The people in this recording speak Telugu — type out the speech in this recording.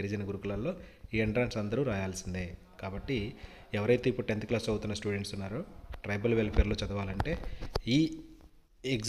గిరిజన గురుకులాల్లో ఈ ఎంట్రన్స్ అందరూ రాయాల్సిందే కాబట్టి ఎవరైతే ఇప్పుడు టెన్త్ క్లాస్ చదువుతున్న స్టూడెంట్స్ ఉన్నారో ట్రైబల్ వెల్ఫేర్లో చదవాలంటే ఈ